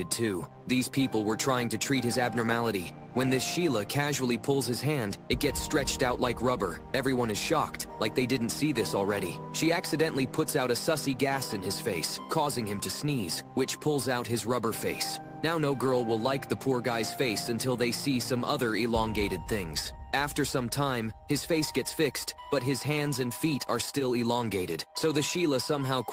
too. These people were trying to treat his abnormality, when this Sheila casually pulls his hand, it gets stretched out like rubber. Everyone is shocked, like they didn't see this already. She accidentally puts out a sussy gas in his face, causing him to sneeze, which pulls out his rubber face. Now no girl will like the poor guy's face until they see some other elongated things. After some time, his face gets fixed, but his hands and feet are still elongated. So the Sheila somehow